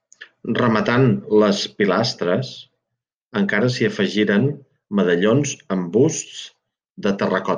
Rematant les pilastres, encara s'hi afegiren medallons amb busts de terracota.